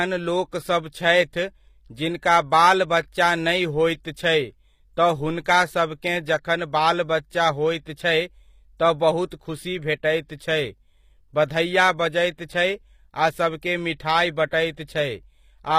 लोक सब छथि, जिनका बाल बच्चा नहि होइत छै तऽ हुनकासभकेँ जखन बाल बच्चा होइत छै, तऽ बहुत खुसी भेटैत छै, बधैआ बजैत छै आ सबके मिठाइ बँटैत छै आ